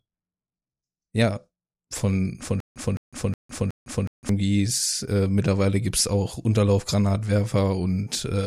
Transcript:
ja, von, von SMGs, äh, mittlerweile gibt's auch Unterlaufgranatwerfer und äh,